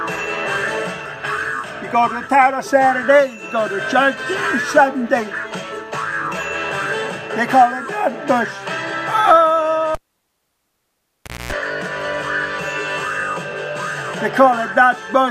Go to town on Saturdays, go to church on Sundays. They call it that bush. Oh, bush. They call it that bush